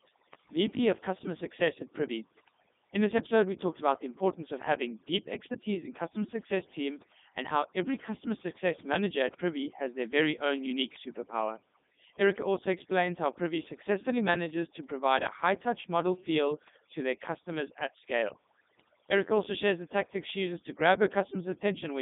VP of Customer Success at Privy. In this episode, we talked about the importance of having deep expertise in customer success team and how every customer success manager at Privy has their very own unique superpower. Erica also explains how Privy successfully manages to provide a high touch model feel to their customers at scale. Erica also shares the tactics she uses to grab her customers' attention when